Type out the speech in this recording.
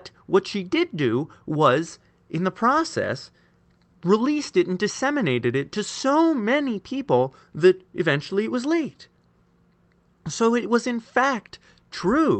what she did do was, in the process, released it and disseminated it to so many people that eventually it was leaked. So it was, in fact, true,